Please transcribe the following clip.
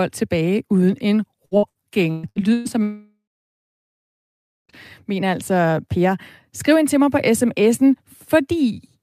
tilbage uden en rorgænger. Det lyder som mener altså Per. Skriv ind til mig på sms'en, fordi